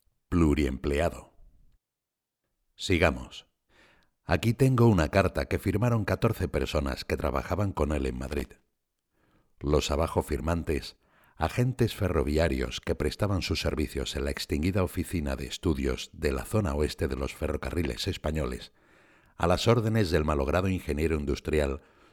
Pluriempleado. Sigamos. Aquí tengo una carta que firmaron 14 personas que trabajaban con él en Madrid. Los abajo firmantes, agentes ferroviarios que prestaban sus servicios en la extinguida oficina de estudios de la zona oeste de los ferrocarriles españoles, a las órdenes del malogrado ingeniero industrial